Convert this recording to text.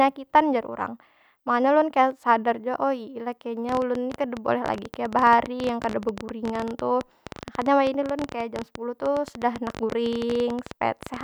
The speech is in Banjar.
bepenyakitan jar urang. makanya ulun kaya sadar jua, kayanya ulun ni kada boleh lagi kaya bahari, yang kada beguringan tuh. Makanya wahini ulun kaya jam sepuluh tu sudah handak guring, supaya sehat